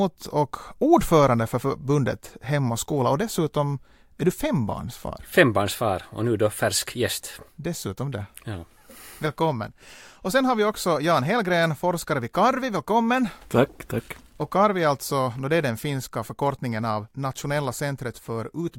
och ordförande för förbundet Hem och skola och dessutom är du fembarnsfar. Fembarnsfar och nu då färsk gäst. Dessutom det. Ja. Välkommen. Och sen har vi också Jan Hellgren, forskare vid Karvi. Välkommen. Tack, tack. Och Karvi alltså, no, det är den finska förkortningen av Nationella centret för